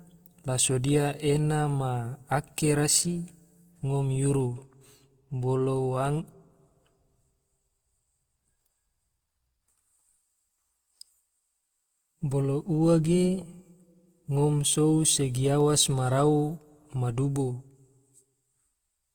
la sodia ena ma ake rasi ngom yuru, bolo ua ge ngom sou se giawas ma rau ma dubo.